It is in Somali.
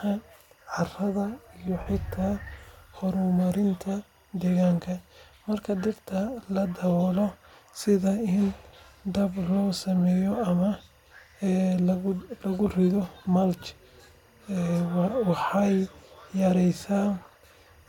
carrada iyo xitaa horumarinta deegaanka. Marka dhirta la daboolo sida in hadh loo sameeyo ama lagu rido mulch, waxay yareysaa